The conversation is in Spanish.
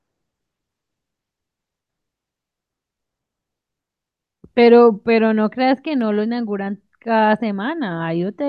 pero, pero no creas que no lo inauguran cada semana. Hay hoteles